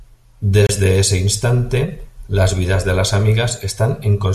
Desde ese instante, las vidas de las amigas están en